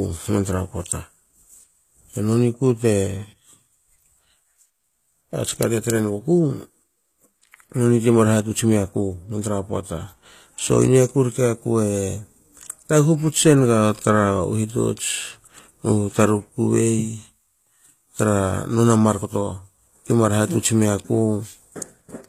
nontra pota. Noniku te ats ka te trenuguku noni ti mar hatots miaku nontra pota so i niaku rke akue taguhu putse naga tara hitots nu taru kukubei tra nona markto ti mar hatots miaku,